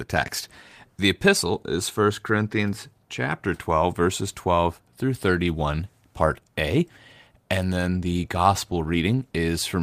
text. The epistle is 1 Corinthians chapter 12 verses 12 through 31 part A. And then the gospel reading is from